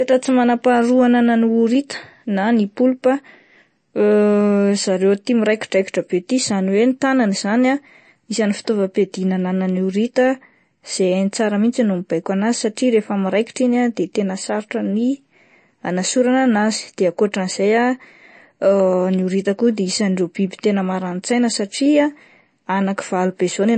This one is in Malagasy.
Toetra tsy manam-paharoa ananan'ny horita na ny pôlpa zareo ty miraikidraikitra be ty izany hoe ny tanany zany ah isan'ny fitaovam-piadiana ananan'ny horita izay hainy tsara mihintsy no mibaiko an'azy satria rehefa miraikitra iny ah de tena sarotra ny anasorana an'azy de akoatran'izay ah ny horita ko dia isan'ireo biby tena maranin-tsaina satria anaky valo be zao ny